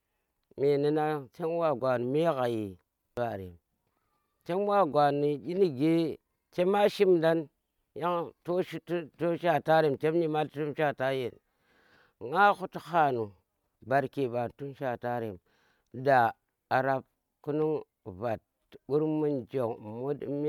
meni nang chem wa gwa ne me ghai ɓorem, chem wa gwa inige chema shimdon, yang to shi tu tun shwarem chem nyimalti chem shwata yen, nga khuti hanu barke ɓanu tun shwatarem Da, rap, kwnung, vat, kurmun, njong, mut,